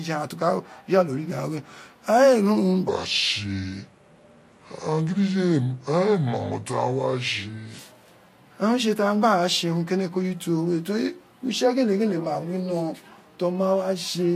ti o ka yaghala origho agha we, ai ma urun ti aghan wa tse, owun re tse ti a aghan gba ra tse urun keneku toro we, teri utse ghele ma wino to ma wa tse